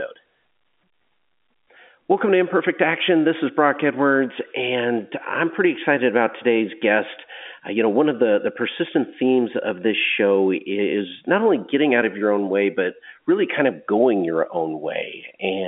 Welcome to Imperfect Action. This is Brock Edwards, and I'm pretty excited about today's guest. Uh, you know, one of the, the persistent themes of this show is not only getting out of your own way, but really kind of going your own way. And,